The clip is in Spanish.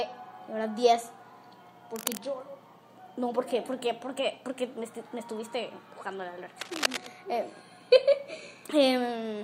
ahora 10. Porque yo... No, porque, porque, porque, porque me, me estuviste empujando la alberca. Eh, em,